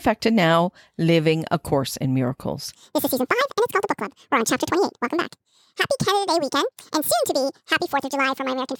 Trifecta Now Living a Course in Miracles. This is season five and it's called The Book Club. We're on chapter 28. Welcome back. Happy Canada Day weekend and soon to be happy 4th of July for my American